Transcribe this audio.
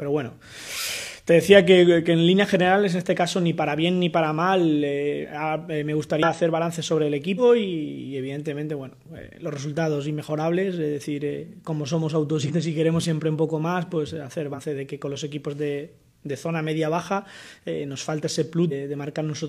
pero bueno. Te decía que, que, en líneas generales, en este caso, ni para bien ni para mal, eh, eh, me gustaría hacer balance sobre el equipo y, evidentemente, bueno, eh, los resultados inmejorables, es decir, como somos autosuficientes y queremos siempre un poco más, pues hacer balance de que con los equipos de, de zona media-baja, eh, nos falta ese plus de, marcar nosotros